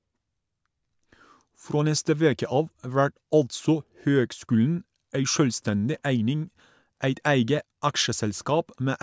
Frå neste veke av vert altså høgskulen ei sjølvstendig eining, eit eige aksjeselskap med